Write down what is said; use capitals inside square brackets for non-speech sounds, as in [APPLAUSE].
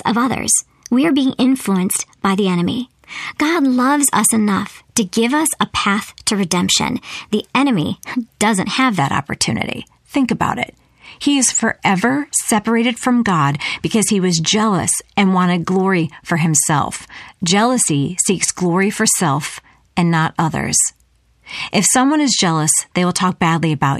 of others, we are being influenced by the enemy. God loves us enough to give us a path to redemption. The enemy [LAUGHS] doesn't have that opportunity. Think about it. He is forever separated from God because he was jealous and wanted glory for himself. Jealousy seeks glory for self and not others. If someone is jealous, they will talk badly about